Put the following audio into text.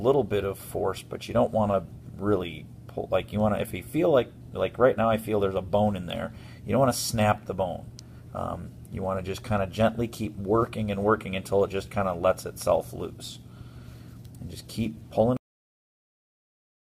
little bit of force, but you don't want to really pull. Like you want to, if you feel like like right now, I feel there's a bone in there. You don't want to snap the bone. Um, you want to just kind of gently keep working and working until it just kind of lets itself loose, and just keep pulling